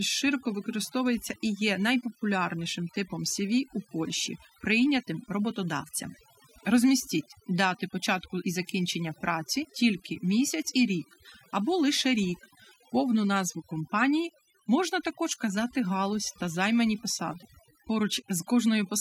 широко використовується і є найпопулярнішим типом CV у Польщі, прийнятим роботодавцями. Розмістіть дати початку і закінчення праці тільки місяць і рік або лише рік, повну назву компанії можна також казати галузь та займані посади. Поруч з кожною